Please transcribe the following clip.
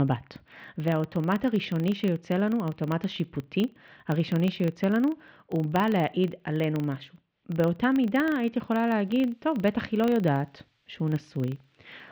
מבט. והאוטומט הראשוני שיוצא לנו, האוטומט השיפוטי הראשוני שיוצא לנו, הוא בא להעיד עלינו משהו. באותה מידה היית יכולה להגיד, טוב, בטח היא לא יודעת שהוא נשוי,